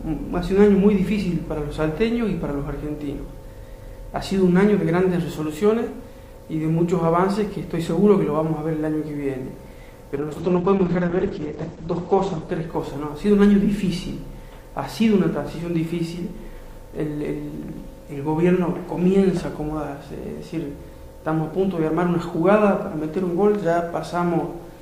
ha sido un año muy difícil para los salteños y para los argentinos. Ha sido un año de grandes resoluciones y de muchos avances que estoy seguro que lo vamos a ver el año que viene. Pero nosotros no podemos dejar de ver que estas dos cosas o tres cosas, ¿no? Ha sido un año difícil, ha sido una transición difícil. el el gobierno comienza a decir, estamos a punto de armar una jugada para meter un gol, ya pasamos,